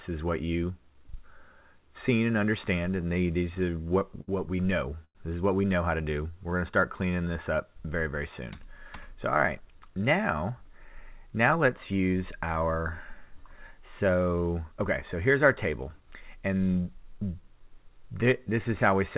is what you seen and understand, and they, these are what, what we know. This is what we know how to do. We're going to start cleaning this up very, very soon. So, all right, now, now let's use our, so, okay, so here's our table. And th this is how we set